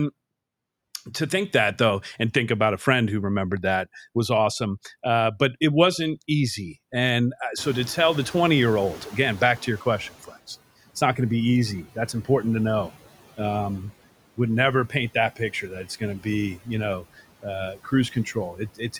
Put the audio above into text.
– to think that though and think about a friend who remembered that was awesome uh, but it wasn't easy and uh, so to tell the 20 year old again back to your question flex it's not going to be easy that's important to know um, would never paint that picture that it's going to be you know uh, cruise control it, it